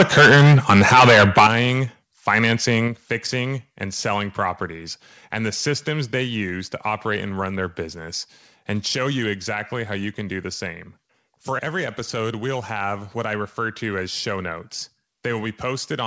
curtain on how they are buying, financing, fixing, and selling properties, and the systems they use to operate and run their business, and show you exactly how you can do the same. For every episode, we'll have what I refer to as show notes. They will be posted on